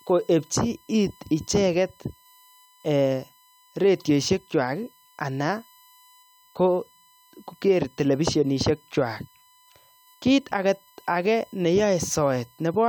koepchi it icheget radiosiek kwak anan ko kere telvisionishek chwak. Kit age neyoe soet, nebo